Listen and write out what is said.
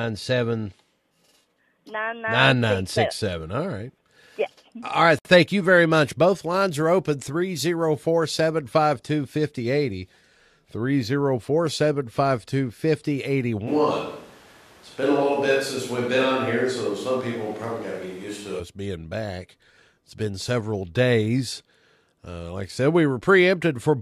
97? 9967. All right. Yes. All right. Thank you very much. Both lines are open 304 752 5080. 304 752 5081. It's been a little bit since we've been on here, so some people probably got to get used to us being back. It's been several days. Uh, like I said, we were preempted for